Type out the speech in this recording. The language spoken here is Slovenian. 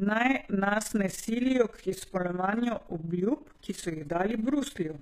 Naj nas ne silijo k izpolnjevanju obljub, ki so jih dali Bruslju.